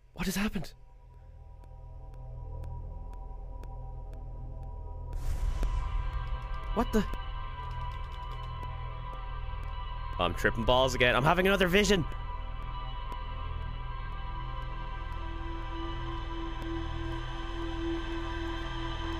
What has happened? What the... I'm tripping balls again. I'm having another vision.